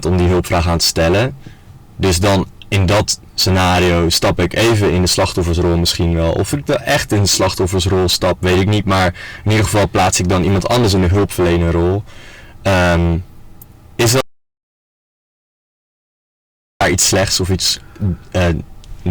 om die hulpvraag aan te stellen. Dus dan in dat scenario stap ik even in de slachtoffersrol misschien wel. Of ik echt in de slachtoffersrol stap, weet ik niet. Maar in ieder geval plaats ik dan iemand anders in de hulpverlenerrol. Ehm, is, dat, daar iets slechts of iets eh,